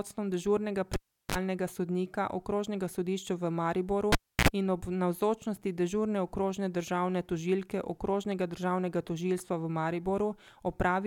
vodstvom dežurnega preiskovalnega sodnika okrožnega sodišča v Mariboru in ob navzočnosti dežurne okrožne državne tožilke okrožnega državnega tožilstva v Mariboru opravili